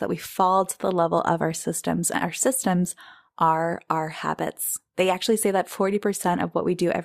that we fall to the level of our systems. Our systems are our habits. They actually say that 40% of what we do every